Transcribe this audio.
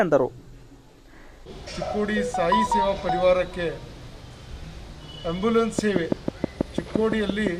ಎಂದರು ಚಿಕ್ಕೋಡಿ ಸಾಯಿ ಸೇವಾ ಪರಿವಾರಕ್ಕೆ ಆಂಬ್ಯುಲೆನ್ಸ್ ಸೇವೆ ಚಿಕ್ಕೋಡಿಯಲ್ಲಿ